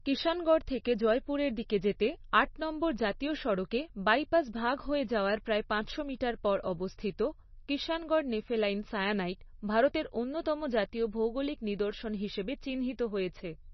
কিষাণগড় থেকে জয়পুরের দিকে যেতে আট নম্বর জাতীয় সড়কে বাইপাস ভাগ হয়ে যাওয়ার প্রায় পাঁচশো মিটার পর অবস্থিত কিষাণগড় নেফেলাইন সায়ানাইট ভারতের অন্যতম জাতীয় ভৌগোলিক নিদর্শন হিসাবে চিহ্নিত হয়েছে।